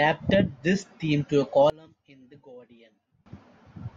adapted this theme to a column in "The Guardian".